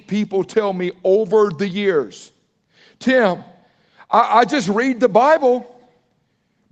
people tell me over the years, Tim, I, I just read the Bible,